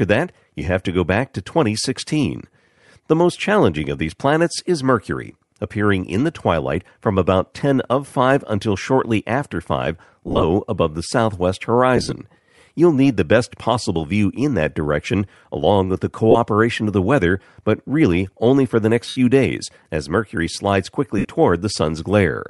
that, you have to go back to 2016. The most challenging of these planets is Mercury, appearing in the twilight from about 10 of 5 until shortly after 5, low above the southwest horizon. You'll need the best possible view in that direction, along with the cooperation of the weather, but really only for the next few days, as Mercury slides quickly toward the Sun's glare.